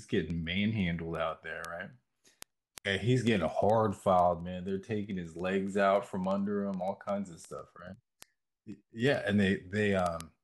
getting manhandled out there, right? And he's getting hard filed, man. They're taking his legs out from under him, all kinds of stuff, right? Y- Yeah, and they they um